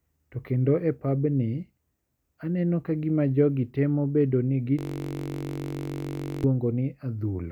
To kendo e papni aneno ka gima jogi temo bedo ni iluongo ni adhula.